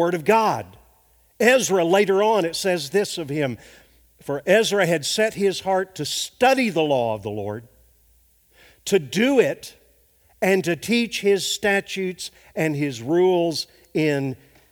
Word of God. Ezra, later on, it says this of him For Ezra had set his heart to study the law of the Lord, to do it, and to teach his statutes and his rules in